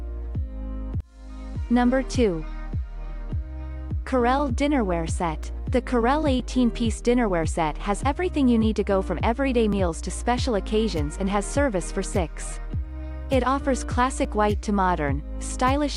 Number 2. Corelle Dinnerware Set the Corelle 18-piece dinnerware set has everything you need to go from everyday meals to special occasions and has service for six. It offers classic white to modern, stylish